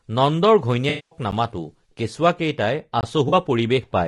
নন্দৰ ঘৈণীয়েকক নামাতো কেঁচুৱা কেইটাই আচহুৱা পৰিৱেশ পাই